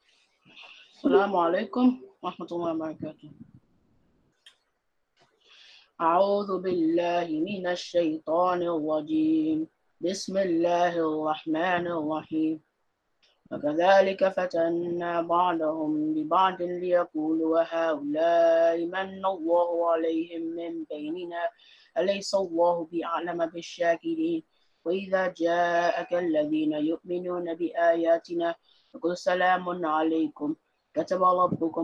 السلام عليكم ورحمة الله وبركاته أعوذ بالله من الشيطان الرجيم بسم الله الرحمن الرحيم وكذلك فتنا بعضهم ببعض ليقولوا هؤلاء من الله عليهم من بيننا أليس الله بأعلم بالشاكرين وإذا جاءك الذين يؤمنون بآياتنا فقل سلام عليكم كتب ربكم